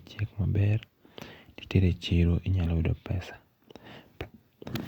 ochiek maber to itero echiro to inyalo yudo pesa, pesa